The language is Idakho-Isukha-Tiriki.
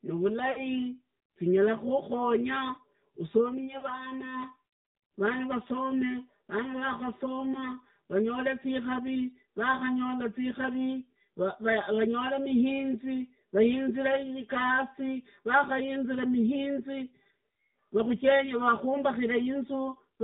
nivulai zinyarakukhonga, usominge rana, rana rasome vanarakasoma, vanyore zikuri, vakanyora zikari, vanyore mihinzi, vahinzire igasi, vakuinzira mihinzi, vakuhumbakire inzu,